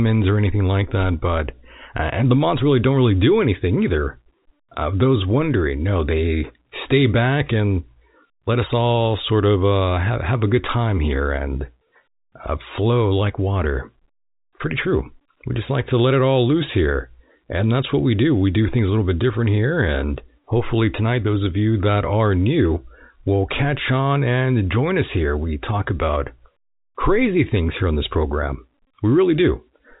demons or anything like that, but, uh, and the mods really don't really do anything either. Uh, those wondering, no, they stay back and let us all sort of uh, have, have a good time here and uh, flow like water. Pretty true. We just like to let it all loose here. And that's what we do. We do things a little bit different here. And hopefully, tonight, those of you that are new will catch on and join us here. We talk about crazy things here on this program. We really do.